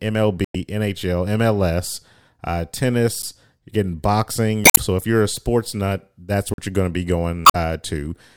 MLB, NHL, MLS, uh, tennis, you're getting boxing, So if you're a sports nut, that's what you're going to be going uh, to.